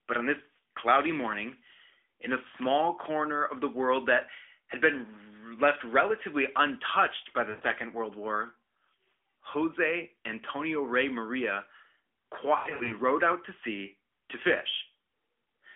But on this cloudy morning, in a small corner of the world that had been left relatively untouched by the Second World War, Jose Antonio Rey Maria quietly rowed out to sea to fish.